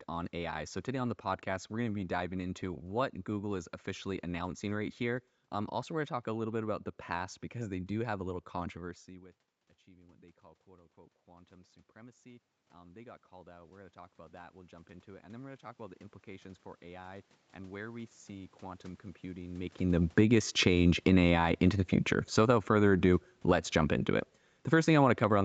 on AI. So, today on the podcast, we're going to be diving into what Google is officially announcing right here. Um, also, we're going to talk a little bit about the past because they do have a little controversy with achieving what they call quote unquote quantum supremacy. Um, they got called out. We're going to talk about that. We'll jump into it. And then we're going to talk about the implications for AI and where we see quantum computing making the biggest change in AI into the future. So without further ado, let's jump into it. The first thing I want to cover on the podcast